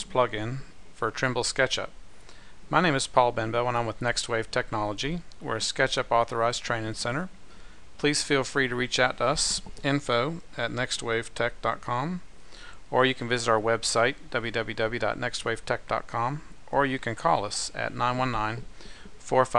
plugin for Trimble SketchUp. My name is Paul Benbow and I'm with NextWave Technology. We're a SketchUp authorized training center. Please feel free to reach out to us, info at nextwavetech.com, or you can visit our website, www.nextwavetech.com, or you can call us at